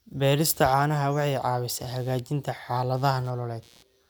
Beerista caanaha waxay caawisaa hagaajinta xaaladaha nololeed.